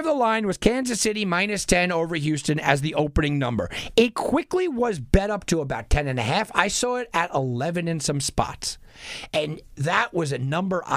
of the line was Kansas City minus 10 over Houston as the opening number. It quickly was bet up to about 10 and a half. I saw it at 11 in some spots. And that was a number